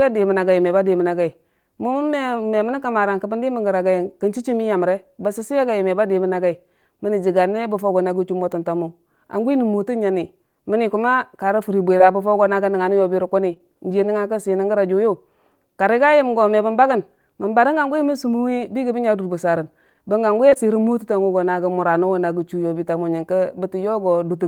a diiməna gai, me ba diiməna gai mu, me mənnən kəmm arang kəbən diiməna gai, kən chichi mən yaure, bə sisi a gai meba duməna gai, mənm jiggane bə fau go na gə chu mwatəntamu, hanguwe nən mwote nyanni mənm kuma karə Furi bwira bə fau go nagə nəngngonən yobi rə kunni, juya nəngnga kə səmən rəge a juwiyu ka riga yəm go mebən bagən, mən bare hangu mən summənweki, bən yəggi bən nya dur busorən, bəngə hanguwi a sɨrə mwote tago go na gə muranənwe, na gə chuu